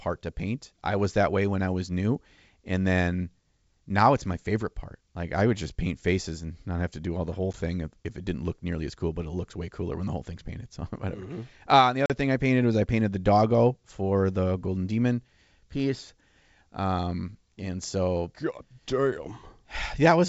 part to paint. I was that way when I was new, and then now it's my favorite part. Like I would just paint faces and not have to do all the whole thing if, if it didn't look nearly as cool, but it looks way cooler when the whole thing's painted. So whatever. Mm-hmm. Uh, the other thing I painted was I painted the doggo for the Golden Demon piece, um, and so God damn. That was